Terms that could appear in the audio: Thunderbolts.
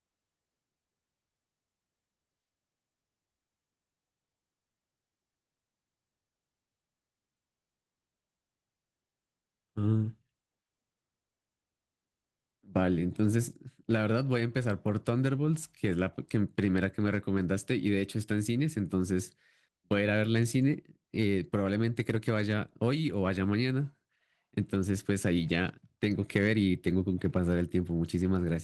Ah, Vale, entonces la verdad voy a empezar por Thunderbolts, que es la p- que- primera que me recomendaste y de hecho está en cines, entonces voy a ir a verla en cine. eh, probablemente creo que vaya hoy o vaya mañana. Entonces pues ahí ya tengo que ver y tengo con qué pasar el tiempo. Muchísimas